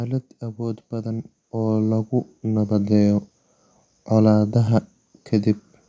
aalad awood badan oo lagu nabadeeyo colaadaha ka dib.